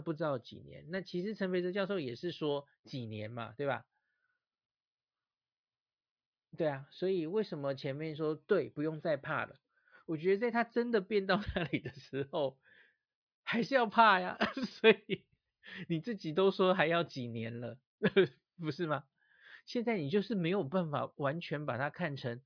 不知道几年。那其实陈培哲教授也是说几年嘛，对吧？对啊，所以为什么前面说对不用再怕了？我觉得在他真的变到那里的时候，还是要怕呀。所以你自己都说还要几年了，不是吗？现在你就是没有办法完全把它看成。